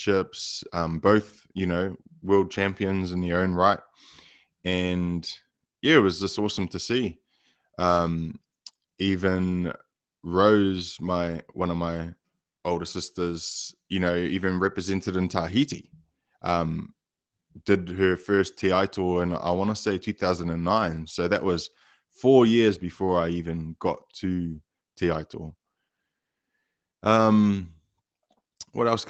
Championships, um, both you know world champions in their own right, and yeah, it was just awesome to see. Um, even Rose, my one of my older sisters, you know, even represented in Tahiti, um, did her first Te Aito, and I want to say 2009. So that was four years before I even got to Te Aito. Um, what else